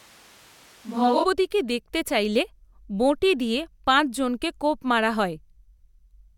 ভগবতীকে দেখতে চাইলে বঁটি দিয়ে পাঁচ জনকে কোপ মারা হয়